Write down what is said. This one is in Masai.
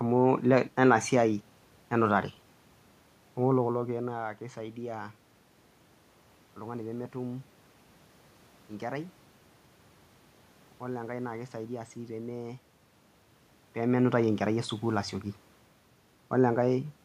amu Lena siai enutai neeku ore kulo keek naa kisaidia oltung'ani pee metum enkerai ore enkae naa kisaidia sii pee me nutai enkerai ee sukuul asioki ore enkae